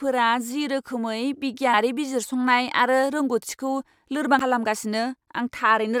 जि रोखोमै बिगियानारि बिजिरसंनाय आरो रोंग'थिखौ लोरबां खालामगासिनो, आं थारैनो